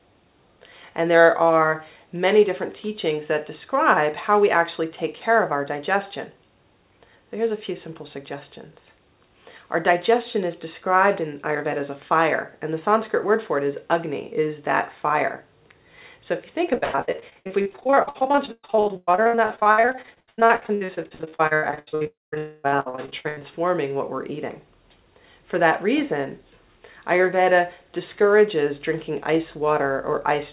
And there are many different teachings that describe how we actually take care of our digestion. So here's a few simple suggestions. Our digestion is described in Ayurveda as a fire, and the Sanskrit word for it is agni, is that fire. So if you think about it, if we pour a whole bunch of cold water on that fire, it's not conducive to the fire actually burning well and transforming what we're eating. For that reason, Ayurveda discourages drinking ice water or ice